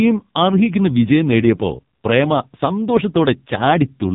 Team അർഹിക്കുന്ന വിജയം നേടിയപ്പോ, പ്രേമ സന്തോഷത്തോടെ ചാടിത്തുള്ളി.